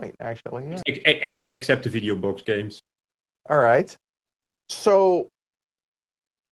point, actually. Yeah. Except, except the video box games. All right. So